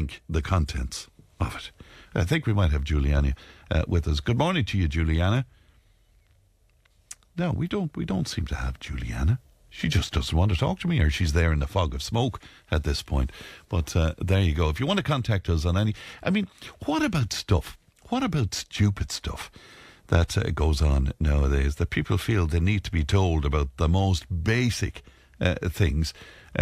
the contents of it. I think we might have Juliana uh, with us. Good morning to you, Juliana. No, we don't. We don't seem to have Juliana. She just doesn't want to talk to me, or she's there in the fog of smoke at this point. But uh, there you go. If you want to contact us on any, I mean, what about stuff? What about stupid stuff that uh, goes on nowadays that people feel they need to be told about the most basic uh, things?